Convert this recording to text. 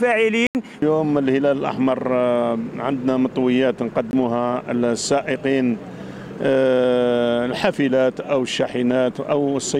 الفاعلين يوم الهلال الأحمر آه، عندنا مطويات نقدموها السائقين آه، الحافلات أو الشاحنات أو